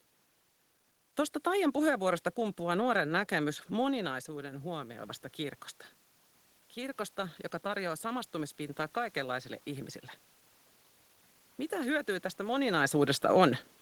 Tuosta Taijan puheenvuorosta kumpuaa nuoren näkemys moninaisuuden huomioivasta kirkosta. Kirkosta, joka tarjoaa samastumispintaa kaikenlaisille ihmisille. Mitä hyötyä tästä moninaisuudesta on,